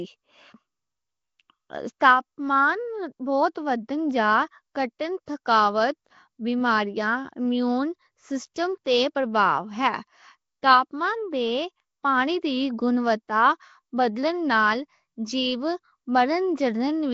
تاپمان بہت وڈھن جا کٹن، تھکاوٹ، بیماریاں، امیون سسٹم تے پربھاؤ ہے۔ تاپمان تے پانی دی گنوتا بدلن نال جیو مرن جڑن